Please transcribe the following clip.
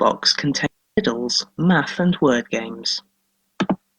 Box contained riddles, math and word games.